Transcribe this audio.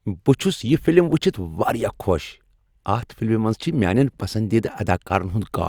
بہٕ چُھس یہِ فلم ؤچھِتھ واریاہ خۄش۔ اتھ فلمہ منٛز چھ میانین پسندیدٕ اداکارن ہُنٛد